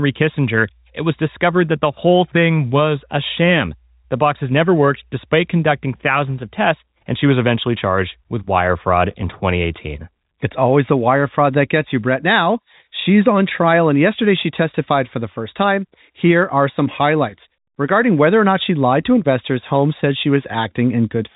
Kissinger. It was discovered that the whole thing was a sham. The boxes never worked despite conducting thousands of tests, and she was eventually charged with wire fraud in 2018. It's always the wire fraud that gets you, Brett. Now, she's on trial, and yesterday she testified for the first time. Here are some highlights. Regarding whether or not she lied to investors, Holmes said she was acting in good